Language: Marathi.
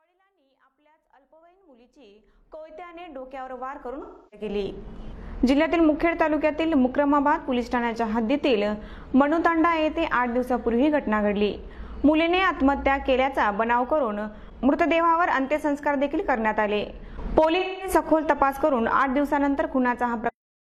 वडिलांनी आपल्याच अल्पवयीन मुलीची कोयत्याने डोक्यावर वार करून केली जिल्ह्यातील मुखेड तालुक्यातील मुक्रमाबाद पोलीस ठाण्याच्या हद्दीतील मनुतांडा येथे आठ दिवसापूर्वी ही घटना घडली मुलीने आत्महत्या केल्याचा बनाव करून मृतदेहावर अंत्यसंस्कार देखील करण्यात आले पोलिसांनी सखोल तपास करून आठ दिवसानंतर खुनाचा हा प्रकार